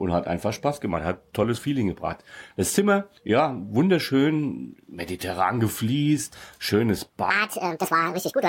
und hat einfach Spaß gemacht, hat tolles Feeling gebracht. Das Zimmer, ja, wunderschön, mediterran gefliest, schönes Bad, äh, das war richtig gut. Du